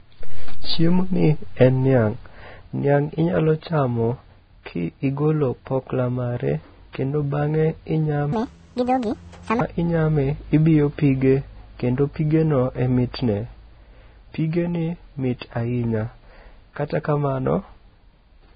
Chiemoni en niang'. Niang' inyalo chamo ki igolo pokla mage kendo bang'e inyame gi dhogi, sama inyame ibiyo pige kendo pigeno e mitne. Pigeni mit ahinya, kata kamano,